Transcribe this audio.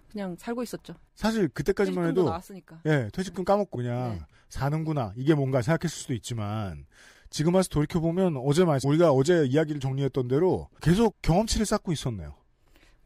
그냥 살고 있었죠. 사실 그때까지만 해도 나왔으니까. 예, 퇴직금 까먹고 그냥 네. 사는구나 이게 뭔가 생각했을 수도 있지만 지금 와서 돌이켜 보면 어제 말 우리가 어제 이야기를 정리했던 대로 계속 경험치를 쌓고 있었네요.